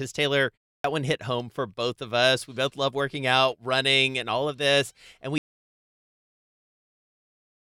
because Taylor, that one hit home for both of us. We both love working out, running, and all of this, and we